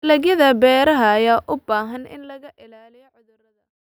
Dalagyada beeraha ayaa u baahan in laga ilaaliyo cudurrada.